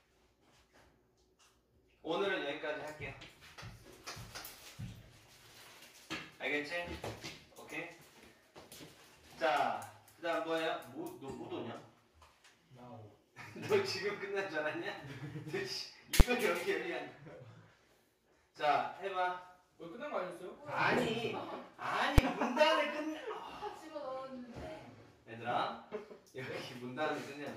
오늘은 여기까지 할게요. 알겠지? 오케이. 자, 그다음 뭐예요? 뭐너못 오냐? 너 지금 끝난 줄 알았냐? 이거 연결이 안 자, 해봐. 왜 뭐 끝난 거 아니었어요? 아니, 아니, 문단을 끝내. 아. 다 집어 넣었는데. 얘들아, 여기 문단을 끝내야